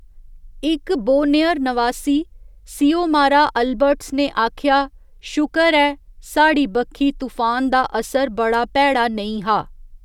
इक बोनेयर नवासी, Siomara Albertus ने आखेआ, 'शुकर ऐ, साढ़ी बक्खी तूफान दा असर बड़ा भैड़ा नेईं हा।